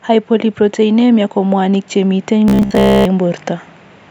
Hypolipoproteinemia ko mwanik chemiten ngweny saiti en borto